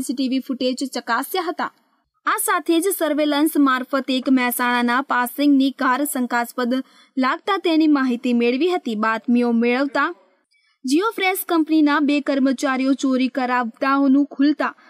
CCTV footage ચકાસ્યા હતા આ સાથે જ સર્વેલન્સ મારફત એક મહેસાણાના પાસિંગની કાર શંકાસ્પદ લાગતા તેની માહિતી મેળવી હતી બાતમીઓ મેળવતા જીઓ ફ્રેશ કંપનીના બે કર્મચારીઓ ચોરી કરાવતાઓનું ખુલતા